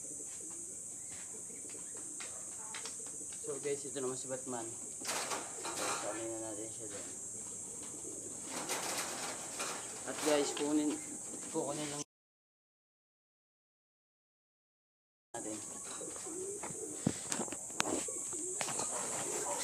So guys, ito naman si Batman. Kanin na natin siya doon. At guys, kunin, kukunin lang natin.